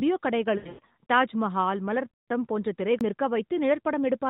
கடைகளில், தாஜ் மஹால், மலர் தோட்டம் போன்ற திரைகளுக்கு நிற்க வைத்து நிழற்படம்